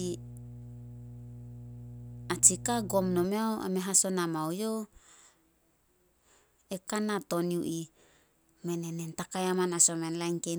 tsi- atsi ka gom nomeuo, ame hasona mao youh, e kanat on yu ih." Men enen takai hamanas o men lain kei